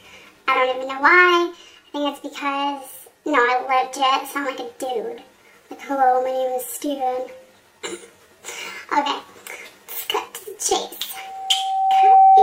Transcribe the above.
I don't even know why. I think it's because, you know, I legit sound like a dude. Like, hello, my name is Steven. okay, let's cut to the chase. Cut